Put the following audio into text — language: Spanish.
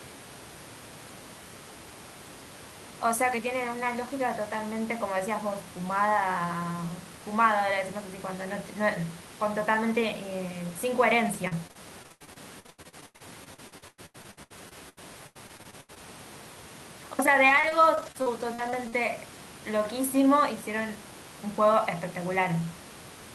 O sea que tiene una lógica totalmente, como decías vos, fumada, fumada, le decimos así, cuando no, te- no- con totalmente, eh, sin coherencia. O sea, de algo su- totalmente loquísimo hicieron un juego espectacular.